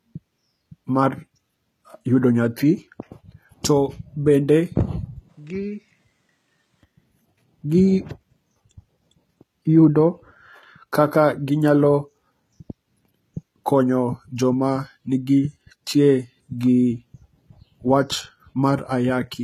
mar yudo nyathi. To bende gi, gi yudo kaka ginyalo konyo joma nigi tie gi wach mar ayaki,